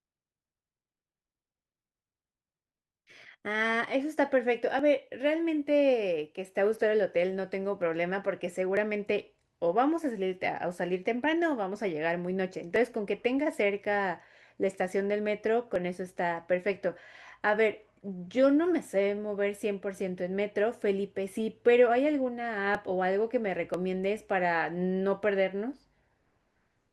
Ah, eso está perfecto. A ver, realmente que esté a gusto el hotel no tengo problema porque seguramente o vamos a salir, te- a salir temprano o vamos a llegar muy noche. Entonces, con que tenga cerca la estación del metro, con eso está perfecto. A ver, yo no me sé mover 100% en metro, Felipe sí, pero ¿hay alguna app o algo que me recomiendes para no perdernos?